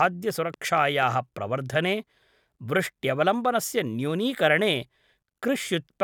खाद्यसुरक्षायाः प्रवर्धने, वृष्ट्यवलम्बनस्य न्यूनीकरणे,